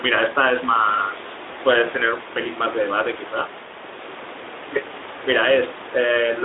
Mira, esta es más, puedes tener un pelín más de debate quizá. Mi- Mira, es eh,